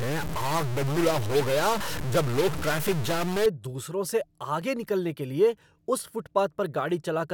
मैं आग बबूला हो गया जब लोग ट्रैफ़िक जाम में दूसरों से आगे निकलने के लिए उस फ़ुटपाथ पर गाड़ी चला